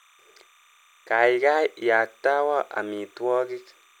Kaikai iaktawa amitwogik.